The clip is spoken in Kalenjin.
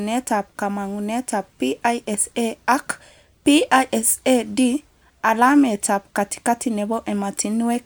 letunetab kamangunetab PISA ak PISA-D, alametab katikati nebo ematinwek